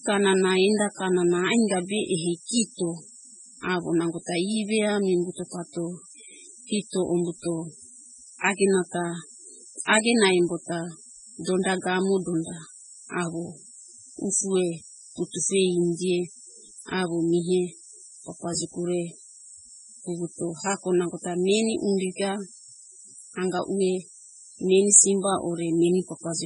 kanana enda kanana anga be ehe kito avo nango ta ie ve ami umbuto pambuto hito ombuto agena embo ta donda gamo donda avo tefue toto indi ue avo mihe papaji kure puvuto hako nango ta meni undi ga anga ue meni simba ore meni papaji